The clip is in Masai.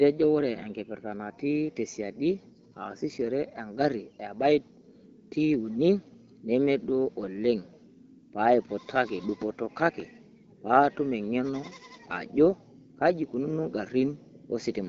Etejo oree enkipirta natii tesiadi aasishore egarii e BYD T3 nemeduo oleng paaiputaki dupoto kake paatum engeno ajoo kajii eikununo ingarini ositima.